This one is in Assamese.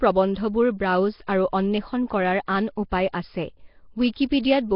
প্ৰবন্ধবোৰ ব্ৰাউজ আৰু অন্বেষণ কৰাৰ আন উপায় আছে ৱিকিপিডিয়াত